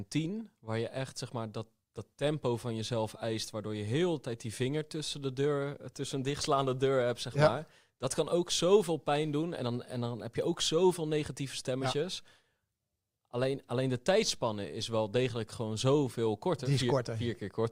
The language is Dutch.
een tien, waar je echt zeg maar dat dat tempo van jezelf eist, waardoor je heel de tijd die vinger tussen de deur, tussen een dichtslaande deur hebt, zeg maar. Dat kan ook zoveel pijn doen en dan, en dan heb je ook zoveel negatieve stemmetjes. Alleen, alleen de tijdspanne is wel degelijk gewoon zoveel korter. Die vier, keer korter